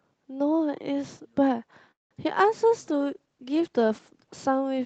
no is but he ask us to give the sound wave